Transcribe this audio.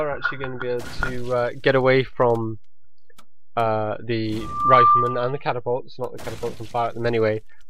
actually going to be able to uh, get away from uh, the riflemen and the catapults, not the catapults and fire at them anyway,